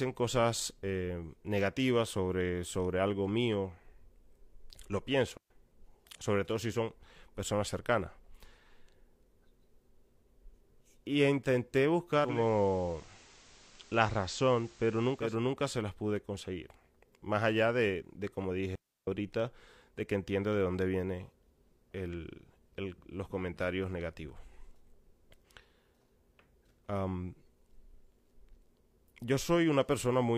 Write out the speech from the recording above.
cosas eh, negativas sobre, sobre algo mío, lo pienso, sobre todo si son personas cercanas. Y intenté buscarles como la razón, pero nunca se las pude conseguir. Más allá de, de como dije ahorita, de que entiendo de dónde viene el, los comentarios negativos. yo soy una persona muy,